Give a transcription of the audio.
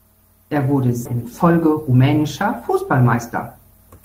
Er wurde in Folge rumänischer Fußballmeister.